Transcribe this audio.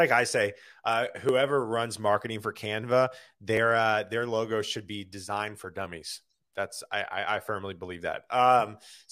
like I say, uh, whoever runs marketing for Canva, their uh, their logo should be designed for dummies. That's I, I, I firmly believe that. Um,